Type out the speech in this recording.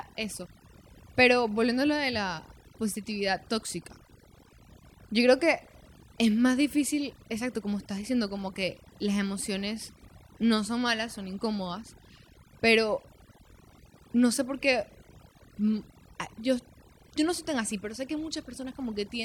eso. Pero volviendo a lo de la positividad tóxica, yo creo que es más difícil, exacto, como estás diciendo, como que las emociones no son malas, son incómodas, pero no sé por qué mm, yo yo no soy tan así, pero sé que muchas personas como que